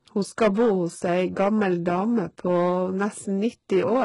Hun skal bo hos ei gammel dame på nesten nitti